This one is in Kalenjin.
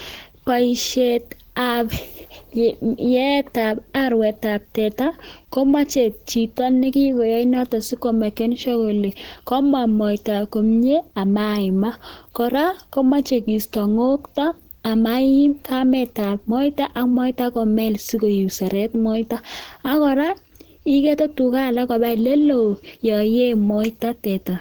Boishetab ietab arwetab teta, komoche chito ne kigoyoe noto asikomeken sure kole komong moita komye ama iimak. Kora komoche kiisto ng'okto ama iim kametab moita ak moita komel sikoseret moita. Ak kora, iigete tuga alak koba ele loo yon ie moita teta.